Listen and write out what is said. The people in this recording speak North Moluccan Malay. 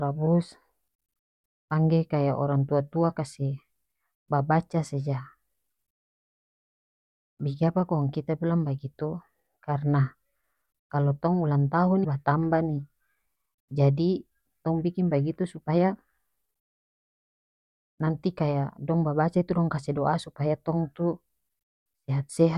rabus pangge kaya orang tua tua kase babaca saja bikiapa kong kita bilang bagitu karena kalo tong ulang tahun batambah ni jadi tong biking bagitu supaya nanti kaya babaca itu dong kase do'a supaya tong tu sehat